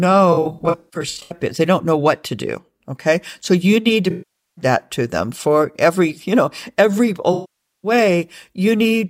know what the first step is. They don't know what to do. Okay. So you need to that to them for every, you know, every way, you need